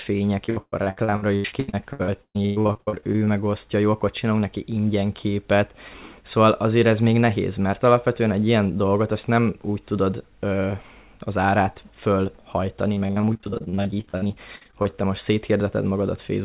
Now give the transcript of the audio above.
fények, jó, akkor reklámra is kéne költeni, jó, akkor ő megosztja, jó, akkor csinálunk neki ingyen képet. Szóval azért ez még nehéz, mert alapvetően egy ilyen dolgot azt nem úgy tudod ö, az árát fölhajtani, meg nem úgy tudod nagyítani, hogy te most széthirdeted magadat